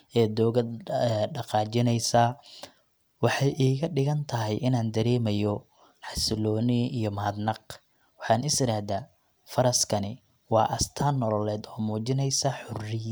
ee doogga dhaqaajinaysa waxay iga dhigaan inaan dareemo xasillooni iyo mahadnaq. Waxaan is iraahdaa, Faraskani waa astaan nololeed oo muujinaysa xorriyad